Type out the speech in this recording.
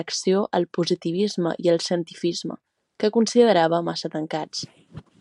reacció al positivisme i al cientifisme, que considerava massa tancats.